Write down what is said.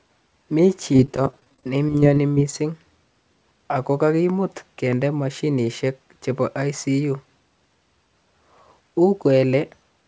Mi chito ne mioni mising, ako kakimut kende moshinishek chebo intensive care unit uu kele